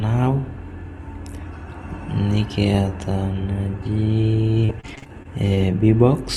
Nau, nikiata naji solar B-box